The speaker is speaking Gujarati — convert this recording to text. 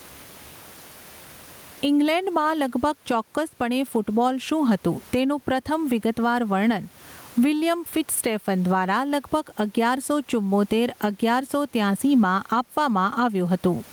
ઇંગ્લેન્ડમાં લગભગ ચોક્કસપણે ફૂટબૉલ શું હતું તેનું પ્રથમ વિગતવાર વર્ણન વિલિયમ ફિત્ઝસ્ટેફન દ્વારા લગભગ અગિયારસો ચુંમોતેર અગિયારસો ત્યાશીમાં આપવામાં આવ્યું હતું.